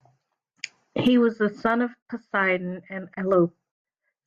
He was the son of Poseidon and Alope,